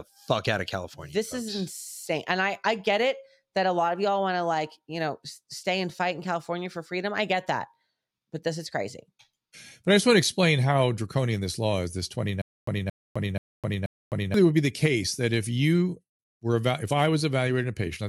fuck out of California. This folks. is insane. And I I get it that a lot of y'all want to like, you know, stay and fight in California for freedom. I get that. But this is crazy. But I just want to explain how draconian this law is, this 2098 Literally would be the case that if you were eva- if I was evaluating a patient,